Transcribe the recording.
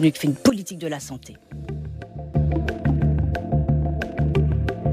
qui fait une politique de la santé.